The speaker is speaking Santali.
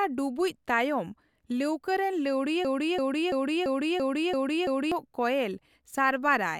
ᱰᱩᱵᱩᱪ ᱛᱟᱭᱚᱢ, ᱞᱟᱹᱣᱠᱟᱹ ᱨᱮᱱ ᱞᱟᱹᱣᱲᱤᱭᱟᱹ ᱡᱳᱞᱳᱜ ᱠᱚᱭᱮᱞ ᱥᱟᱨᱵᱟᱨ ᱟᱭ